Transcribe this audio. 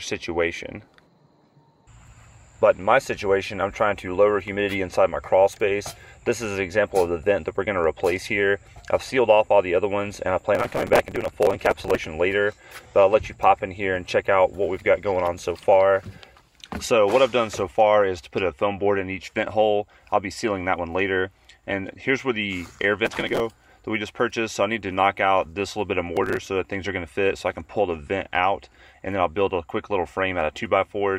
situation. But in my situation, I'm trying to lower humidity inside my crawl space. This is an example of the vent that we're gonna replace here. I've sealed off all the other ones and I plan on coming back and doing a full encapsulation later. But I'll let you pop in here and check out what we've got going on so far. So what I've done so far is to put a foam board in each vent hole. I'll be sealing that one later. And here's where the air vent's gonna go that we just purchased. So I need to knock out this little bit of mortar so that things are gonna fit so I can pull the vent out and then I'll build a quick little frame out of 2x4s